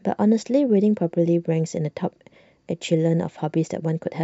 but honestly reading probably ranks in the top echelon of hobbies that one could